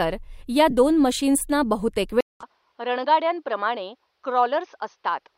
या दोन मशीन्सना बहुतेकवेळा रणगाड्यांप्रमाणे क्रॉलर्स असतात.